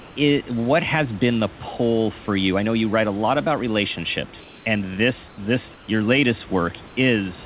is what has been the pull for you i know you write a lot about relationships and this this your latest work is